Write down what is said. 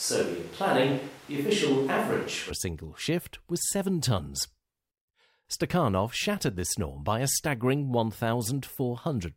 Soviet planning, the official average for a single shift was 7 tons. Stakhanov shattered this norm by a staggering 1,400%.